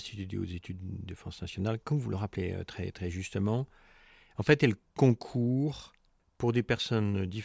l'Institut des études de défense nationale, comme vous le rappelez euh, très, très justement, en fait, elles concourent pour des personnes